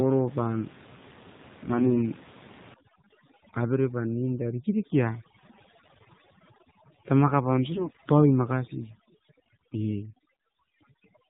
okoro pan avere pan sikirikia. Tama kapan osirop paui makasi